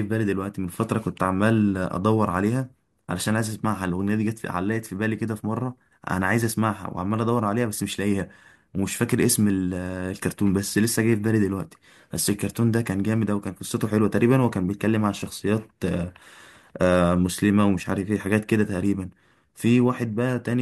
في بالي دلوقتي من فتره كنت عمال ادور عليها علشان عايز اسمعها الاغنيه دي جت في علقت في بالي كده في مره انا عايز اسمعها وعمال ادور عليها بس مش لاقيها ومش فاكر اسم ال- الكرتون بس لسه جاي في بالي دلوقتي بس الكرتون ده كان جامد أوي وكان قصته حلوه تقريبا وكان بيتكلم عن شخصيات آه، مسلمه ومش عارف ايه حاجات كده تقريبا في واحد بقى تاني